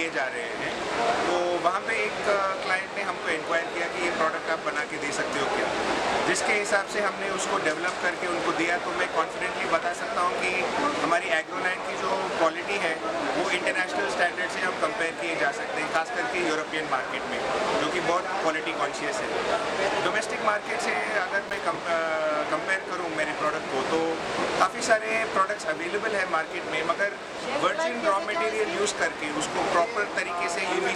किए जा रहे हैं तो वहाँ पे एक क्लाइंट ने हमको इंक्वायर किया कि ये प्रोडक्ट आप बना के दे सकते हो क्या जिसके हिसाब से हमने उसको डेवलप करके उनको दिया तो मैं कॉन्फिडेंटली बता सकता हूँ कि हमारी एग्रोलैंड की जो क्वालिटी है वो इंटरनेशनल स्टैंडर्ड से हम कंपेयर किए जा सकते हैं खास करके यूरोपियन मार्केट में जो कि बहुत क्वालिटी कॉन्शियस है डोमेस्टिक मार्केट से अगर मैं कंपेयर करूँ मेरे प्रोडक्ट को तो काफ़ी सारे प्रोडक्ट्स अवेलेबल है मार्केट में मगर वर्जिन रॉ मटेरियल यूज़ करके उसको प्रॉपर तरीके से यूवी